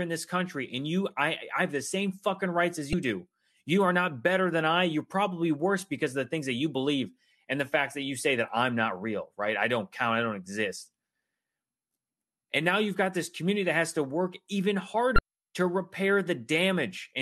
in this country. And you, I I have the same fucking rights as you do. You are not better than I. You're probably worse because of the things that you believe and the fact that you say that I'm not real, right? I don't count, I don't exist. And now you've got this community that has to work even harder to repair the damage